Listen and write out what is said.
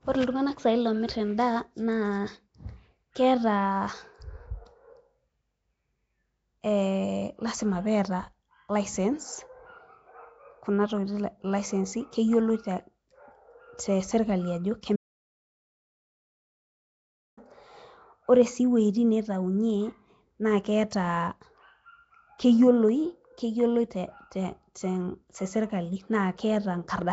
Ore iltung'anak saai loomir endaa naa keetaa ee lazima peeta license kuna tokitin licensi keyioloi te te serkali ajo kemirita Ore sii iwueitin niitaunye naake eeta keyioloi keyioloi te te te serkali naa keeta